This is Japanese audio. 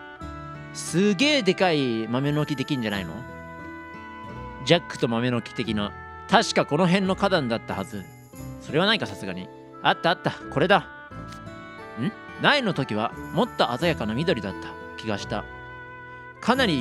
すげえでかい豆の木できんじゃないのジャックと豆の木的な確かこの辺の花壇だったはずそれはないかさすがにあったあったこれだん苗の時はもっと鮮やかな緑だった気がしたかなり